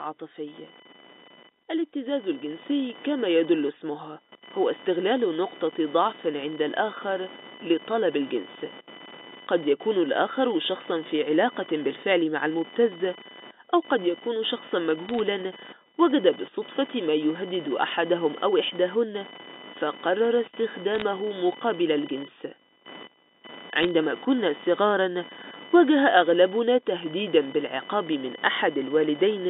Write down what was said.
العاطفي الابتزاز الجنسي كما يدل اسمها هو استغلال نقطة ضعف عند الآخر لطلب الجنس قد يكون الآخر شخصا في علاقة بالفعل مع المبتز أو قد يكون شخصا مجهولا وجد بالصدفة ما يهدد أحدهم أو إحداهن فقرر استخدامه مقابل الجنس عندما كنا صغارا واجه اغلبنا تهديدا بالعقاب من احد الوالدين